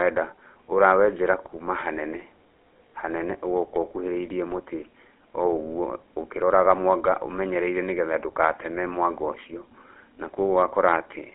ũrenda, ũrawenjera kuuma hanene hanene ũgoka ũkuhĩrĩirie mũtĩ o ũguo ũkĩroraga mwanga ũmenyereire nĩgetha ndũgateme mwanga ũcio, na koguo ũgakora atĩ